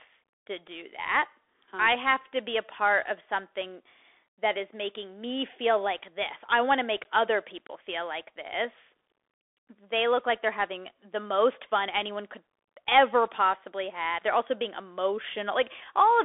to do that. Huh. I have to be a part of something that is making me feel like this. I want to make other people feel like this. They look like they're having the most fun anyone could ever possibly have. They're also being emotional, like all of